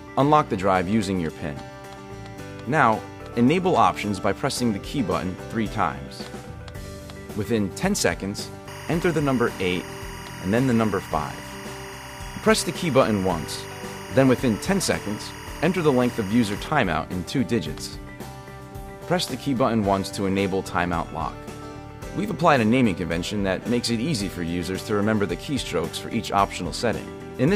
unlock the drive using your PIN. Now, enable options by pressing the key button three times. Within 10 seconds, enter the number 8, and then the number 5. Press the key button once, then within 10 seconds, enter the length of user timeout in two digits. Press the key button once to enable timeout lock. We've applied a naming convention that makes it easy for users to remember the keystrokes for each optional setting. In